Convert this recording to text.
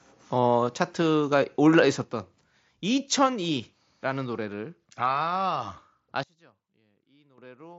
어 차트가 올라 있었던 2002라는 노래를 아 아시죠? 예, 이 노래로